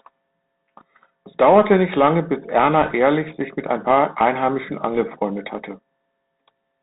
Es dauerte nicht lange, bis Erna Ehrlich sich mit ein paar Einheimischen angefreundet hatte.